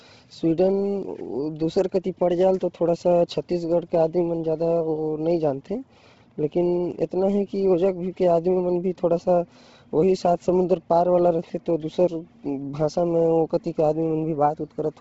वहा के बारे मे छत्तीसगढ़ वाला मन ल ज्यादा पता नही हवे। ए हर भी बहुते दूर हवे। जहा पर लोग मन दूसरा भाषा बोलथे। अउ यहा के लोग मन के उतना